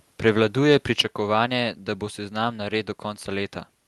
Prevladuje pričakovanje, da bo seznam nared do konca leta.